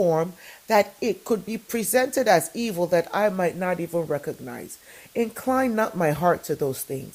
form that it could be presented as evil that I might not even recognize. Incline not my heart to those things.